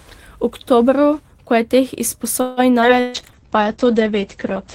V oktobru, ko je teh izposoj največ, pa je to devetkrat.